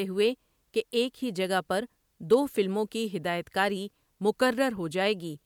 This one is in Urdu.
ہوئے کہ ایک ہی جگہ پر دو فلموں کی ہدایت کاری مکرر ہو جائے گی،